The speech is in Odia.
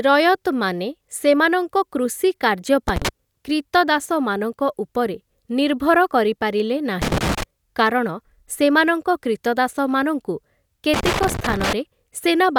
ରୟତ୍‌ମାନେ ସେମାନଙ୍କ କୃଷି କାର୍ଯ୍ୟପାଇଁ କ୍ରୀତଦାସମାନଙ୍କ ଉପରେ ନିର୍ଭର କରିପାରିଲେ ନାହିଁ, କାରଣ ସେମାନଙ୍କ କ୍ରୀତଦାସମାନଙ୍କୁ କେତେକ ସ୍ଥାନରେ